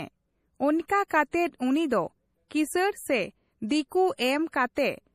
ᱚᱱᱠᱟ ᱠᱟᱛᱮᱫ ᱩᱱᱤ ᱫᱚ ᱠᱤᱥᱟᱹᱬ ᱥᱮ ᱫᱤᱠᱩ ᱮᱢ ᱠᱟᱛᱮᱜ